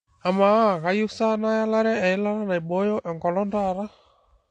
amaa kayieu sa naelare eilata naibooyo enkolong taata